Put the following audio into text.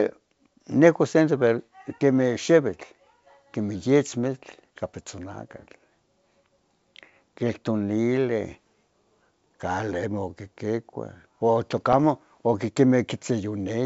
necuas se quemen xivitl, quemeh yetzmitl ica pitzonacatl, queltonilen cale moquiquicua porque tlamo o quiquemeh quitziyoniah